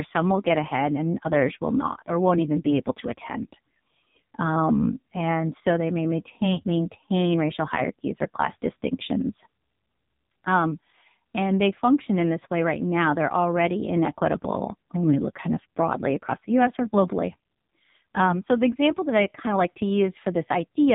some will get ahead and others will not or won't even be able to attend. Um, and so they may maintain, maintain racial hierarchies or class distinctions. Um, and they function in this way right now. They're already inequitable when we look kind of broadly across the US or globally. Um, so, the example that I kind of like to use for this idea